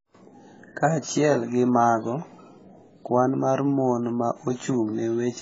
Kaachiel gi mago, kwan mar mon ma ochung’ ne weche